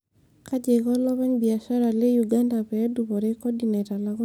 Kaji eiko lopeny biashara le Uganda pee edupore kodi naitalakuni